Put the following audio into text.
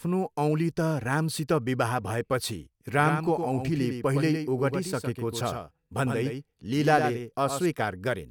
आफ्नो औँली त रामसित विवाह भएपछि रामको औँठीले पहिल्यै ओगटिसकेको छ, भन्दै लीलाले अस्वीकार गरिन्।